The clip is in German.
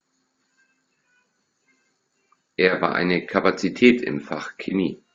Er war eine Kapazität im Fach Chemie.